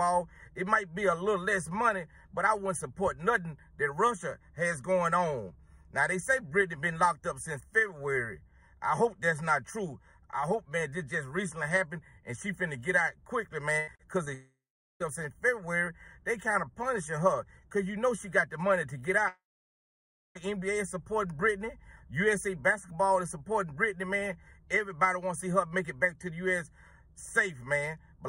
It might be a little less money, but I wouldn't support nothing that Russia has going on. Now, they say Brittney been locked up since February. I hope that's not true. I hope, man, this just recently happened and she finna get out quickly, man. Cause if up since February, they kind of punishing her. Cause you know she got the money to get out, WNBA is supporting Brittney. USA Basketball is supporting Brittney, man. Everybody wants to see her make it back to the U.S. safe, man. But